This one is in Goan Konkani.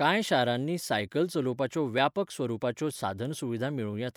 कांय शारांनी सायकल चलोवपाच्यो व्यापक स्वरुपाच्यो साधनसुविधा मेळूं येतात.